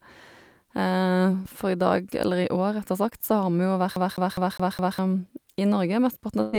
For i dag eller i år, rettere sagt, så har vi jo vært i Norge mesteparten av